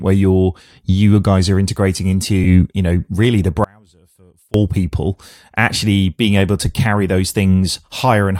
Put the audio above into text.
where you're you guys are integrating into you know really the browser for people, actually being able to carry those things higher and